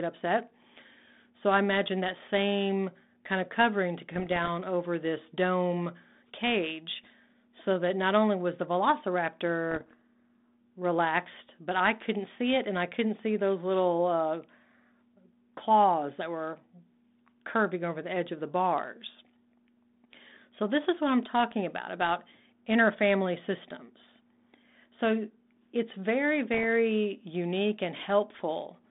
upset. So I imagine that same kind of covering to come down over this dome cage so that not only was the velociraptor relaxed, but I couldn't see it and I couldn't see those little uh, claws that were curving over the edge of the bars. So, this is what I'm talking about about inner family systems. So, it's very, very unique and helpful